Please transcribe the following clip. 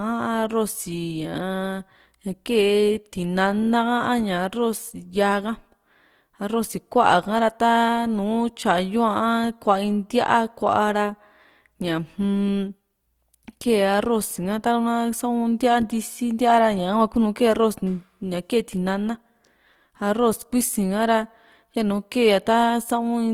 ka a arroci ñaa kee tinana a ñaa arroci yaa ká arroci ku´a ka ra ta tanu tyayo´a a kuaa in ntíaa kuaa ra ñaa-m kee arrozka tana taku ntíaa ntisi ntíaa ra ñaka hua kunu kee arroz tinana arroz ku´si ka ra yanu kee ta sa´u in